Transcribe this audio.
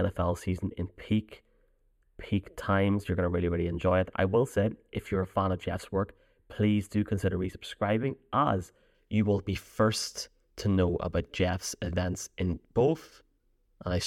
NFL season in peak peak times. You're going to really really enjoy it. I will say, if you're a fan of Jeff's work, please do consider resubscribing, as you will be first to know about Jeff's events in both, and I